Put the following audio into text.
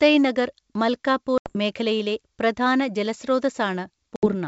മുക്തൈനഗർ, മൽകാപൂർ മേഖലയിലെ പ്രധാന ജലസ്രോതസ്സാണ് പൂർണ.